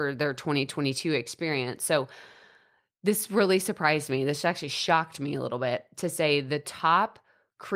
for their 2022 experience. So this really surprised me. This actually shocked me a little bit to say the top